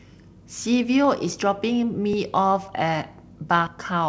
Silvio is dropping me off at Bakau